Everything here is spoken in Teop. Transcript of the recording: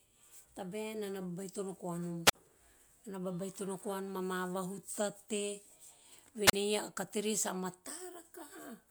tabae enana babaitono koanom. Enana babaitono koanom ama vahutate venei a catrets a mata rakaha